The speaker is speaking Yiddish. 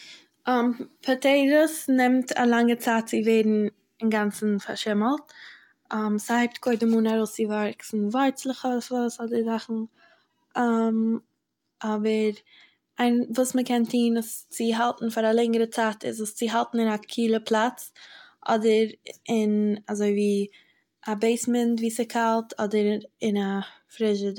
פאטעיטאס נעמט א לאנגע צייט צו ווערן אינגאנצן פארשימלט ס'הייבט קודם אן ארויסצווואקסן ווארצלעך אויף עס אדער זאכן.. אבער, אייין, וואס מ'קען טוהן עס צו האלטן פאר א לענגערע צייט איז עס צו האלטן אין א קילע פלאץ אדער אין אזוי ווי א בעיסמענט ווי ס'קאלט אדער אין א פרידשעדער.